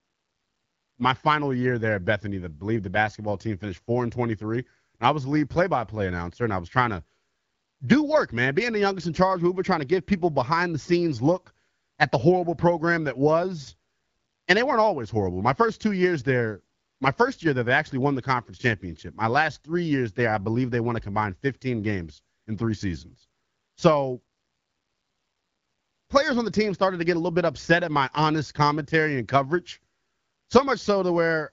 my final year there at Bethany, the believe the basketball team finished four and twenty three. And I was the lead play by play announcer, and I was trying to do work, man. Being the youngest in charge, we were trying to give people behind the scenes look at the horrible program that was, and they weren't always horrible. My first two years there, my first year there, they actually won the conference championship. My last three years there, I believe they won a combined fifteen games in three seasons. So players on the team started to get a little bit upset at my honest commentary and coverage. So much so to where